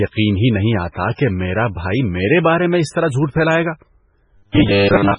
یقین ہی نہیں آتا کہ میرا بھائی میرے بارے میں اس طرح جھوٹ پھیلائے گا۔ یہ یکسر